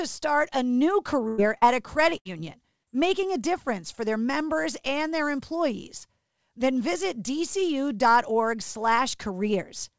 start a new career at a credit union, making a difference for their members and their employees, then visit dcu.org/careers.